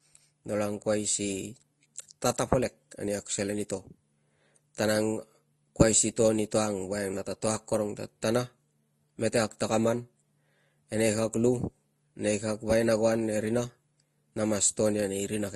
nolo angkuai si tatapolek ani kag selen i to na angkuai si to ani to ang voiang nata to akorong tatana mete kag takaman e nei kag kag lu, e nei kag vainagoan e rina, na mas to nia nei rina